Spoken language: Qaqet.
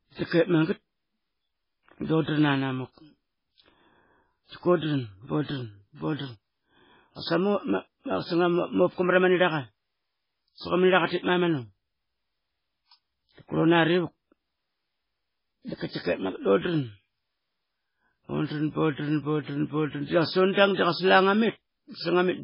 Tkikep magat do drana namuk tkiko dran. bo dran. qasa mopka mrama nirlaga sque ama nirlaqa katkit mamanu qrlonari vut da qaitkike magat dodran. odran bo dran dap ma dang deqasa la ngamit